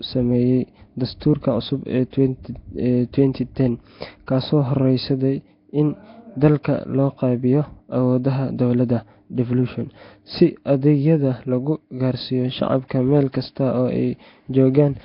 sameeyay Dastuurka cusub ee 2010, kaasoo horseeday in dalka loo qaybiyo awoodaha dowladeed devolution, si adeegyada loogu gaarsiiyo shacabka meel kasta oo ay joogaan.